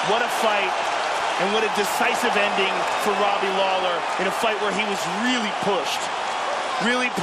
What a fight, and what a decisive ending for Robbie Lawler in a fight where he was really pushed, really